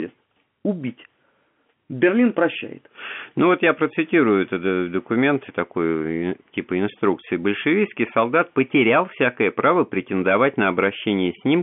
убить. Берлин прощает. Ну вот я процитирую этот э, документ, такой э, типа инструкции. Большевистский солдат потерял всякое право претендовать на обращение с ним